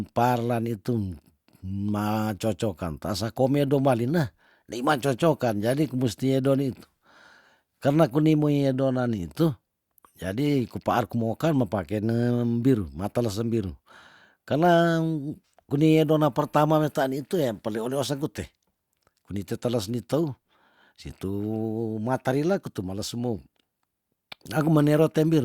paarla nitum ma cocokan tasa komedo malina ndeiman cocokan jadi kumusti edo nitu karna kunimu yedona nitu jadi kupaar ku moken me pake ne mbiru matelesen mbiru karna kuni yedona pertama weta nitue peleoleosen ute uni teteles ni tou situ mata rile kutemeles si mou nyaku manero te mbiru